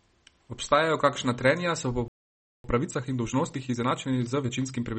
Obstajajo kakšna trenja, so po pravicah in dolžnostih izenačeni z večinskim